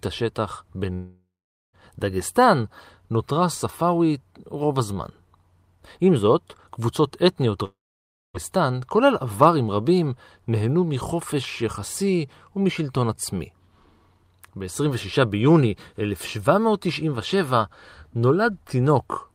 השטח ביניהם. דגסטן נותרה ספאווית רוב הזמן. עם זאת, קבוצות אתניות בדגסטן, כולל עברים רבים, נהנו מחופש יחסי ומשלטון עצמי. ב-26 ביוני 1797 נולד תינוק